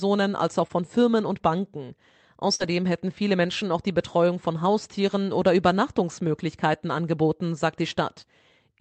als auch von Firmen und Banken. Außerdem hätten viele Menschen auch die Betreuung von Haustieren oder Übernachtungsmöglichkeiten angeboten, sagt die Stadt.